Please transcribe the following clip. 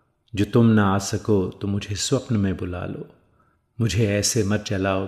जो तुम ना आ सको तो मुझे स्वप्न में बुला लो मुझे ऐसे मत जलाओ